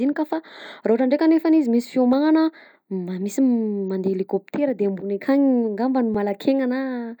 mandinika fa raha ohatra ndrekany izy misy fiomagnana mba misy mandeha helicoptera de ambony akany gambany mangalak'aina na